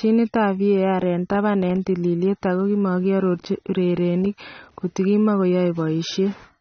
mashinitab VAR en tabaan en tililiet ako makiarorchi urerenik kotikimakoyae boyisyet